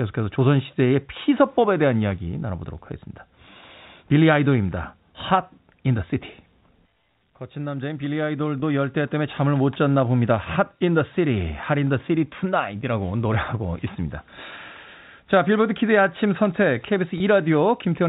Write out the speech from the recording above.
계속해서 조선시대의 피서법에 대한 이야기 나눠보도록 하겠습니다. 빌리 아이돌입니다. Hot in the City. 거친 남자인 빌리 아이돌도 열대 때문에 잠을 못 잤나 봅니다. Hot in the City, Hot in the City Tonight이라고 노래하고 있습니다. 자, 빌보드 키드의 아침 선택, KBS 2라디오, 김태원의